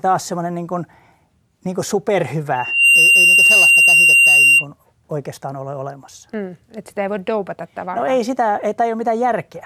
taas semmoinen niin niin kuin superhyvää. Ei, ei niin kuin sellaista käsitettä ei niin kuin oikeastaan ole olemassa. Mm, että sitä ei voi doupata tavallaan. No ei sitä, ei, ei ole mitään järkeä.